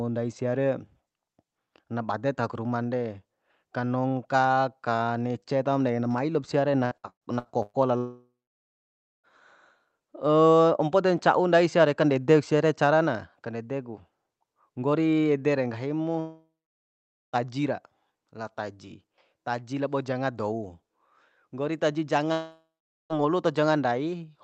ndai sia re na bade tahok ruman de kanongka kanece tahom de na mai lop sia de na ka na koko ompoden ca'u ndai sia re kandedek sia re carana kandede ku nggori ede re nggahi mu taji ra lao taji taji labo janga dou nggori taji janga ngolu to janga ndai